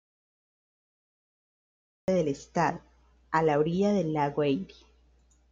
del estado, a la orilla del lago Erie.